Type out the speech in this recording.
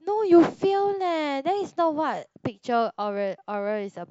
no you fail leh there is not what picture oral oral is